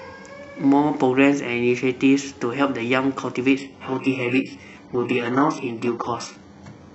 more programmes and initiatives to help the young cultivates healthy habits will be announced in due course